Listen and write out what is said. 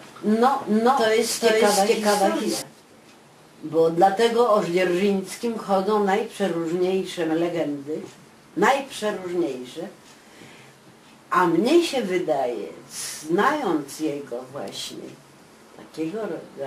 No, to jest ciekawa historia, bo dlatego o Zdzierżyńskim chodzą najprzeróżniejsze legendy, najprzeróżniejsze, a mnie się wydaje, znając jego właśnie takiego rodzaju